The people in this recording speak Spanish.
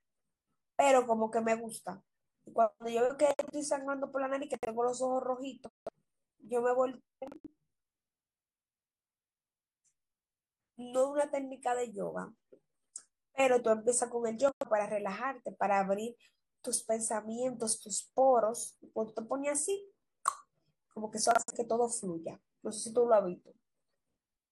pero como que me gusta. Y Cuando yo veo que yo estoy sangrando por la nariz, que tengo los ojos rojitos, yo me voy, no es una técnica de yoga, pero tú empiezas con el yoga para relajarte, para abrir tus pensamientos, tus poros. Y cuando te pones así, como que eso hace que todo fluya. No sé si tú lo has visto.